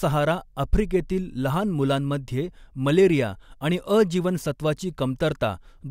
सहारा आफ्रिकेतील लहान मुलांमध्ये मलेरिया आणि अ जीवनसत्त्वाची कमतरता,